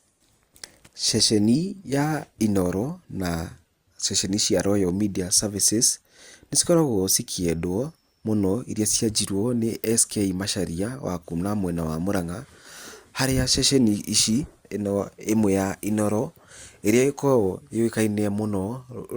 Ceceni ya INOORO na ceceni cia Royal Media Services, nĩ cikoragwo cikĩendwo mũno, iria cianjirio nĩ S K Macharia wa kuuma mwena wa Mũrang'a, harĩa ceceni ici, ĩno ĩmwe ya INOORO ĩrĩa ĩkoragwo yũĩkaine mũno